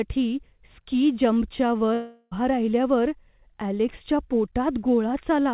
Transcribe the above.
Ski जंपच्या वर उभा राहिल्यावर ॲलेक्सच्या पोटात गोळाच आला.